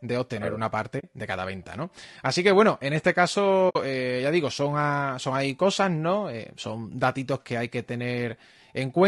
de obtener una parte de cada venta, ¿no? Así que bueno, en este caso, eh, ya digo, son, ah, son ahí cosas, ¿no? Eh, son datitos que hay que tener en